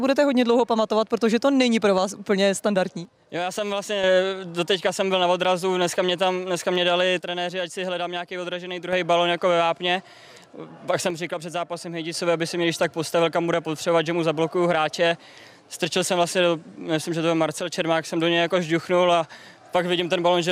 budete hodně dlouho pamatovat, protože to není pro vás úplně standardní. Jo, já jsem vlastně, doteďka jsem byl na odrazu, dneska mě tam, dneska mě dali trenéři, ať si hledám nějaký odražený druhý balon jako ve vápně. Pak jsem říkal před zápasem Hejdisovi, aby si mě když tak postavil, kam bude potřebovat, že mu zablokuju hráče. Strčil jsem vlastně, do, myslím, že to byl Marcel Čermák, jsem do něj jako žduchnul a pak vidím ten balon, že